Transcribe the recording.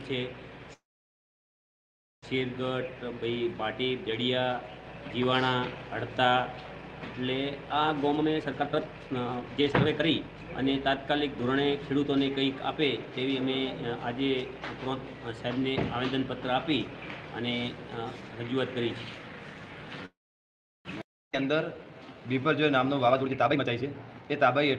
છે શેરગઢ પછી પાટી જડિયા જીવાણા અડતા એટલે આ ગામમાં મેં સરકાર તરત જે સર્વે કરી અને તાત્કાલિક ધોરણે ખેડૂતોને કંઈક આપે તેવી અમે આજે પ્રોત સાહેબને આવેદનપત્ર આપી અને રજૂઆત કરી છે અંદર બીપરજોય નામનું વાવાઝોડું જે તાબાઈ મચાઈ છે એ તાબાઈ